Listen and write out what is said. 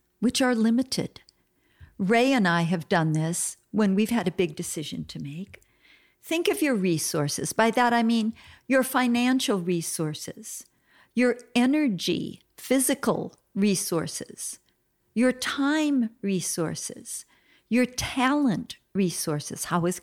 which are limited. Ray and I have done this when we've had a big decision to make. Think of your resources. By that, I mean your financial resources, your energy, physical resources, your time resources, your talent resources. How has